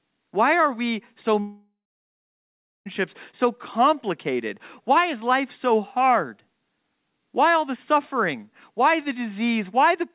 Why are we so relationships so complicated? Why is life so hard? Why all the suffering? Why the disease? Why the